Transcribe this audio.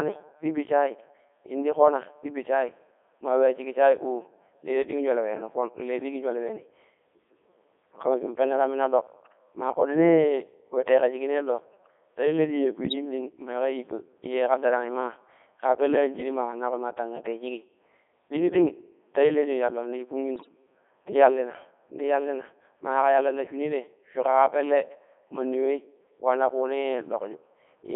ti bi shayi, in ti roona ti bi shayi, maa uleya shik shayi oi leyye ding jwal uleno fo leyye ding jwal uleen kamo shun penna ta mima dok. Maa ƙoɗɗinee ule teeka shikine ye dok, ta illaju ya kwii shin ding maa ka yippa ye ka darangi maa kaa pelle anjiri maa wanna kwii maa tanga tee shigi, digi ding ta illaji ya llo ti ƙungina, ti yallina ti yallina ma yika yallina ta shinii te shuka kaa pelle manni ulei ulanna ƙuunee ɗok ju